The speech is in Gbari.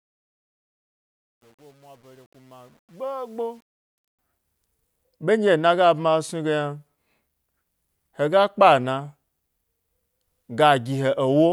zogo mwa bare kuna gbo gbo, hega kpa ena ga gi he, ewo,